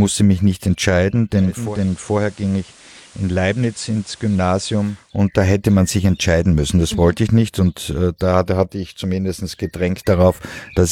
musste mich nicht entscheiden, denn vorher ging ich in Leibniz ins Gymnasium und da hätte man sich entscheiden müssen. Das mhm. wollte ich nicht. Und äh, da, da hatte ich zumindest gedrängt darauf, dass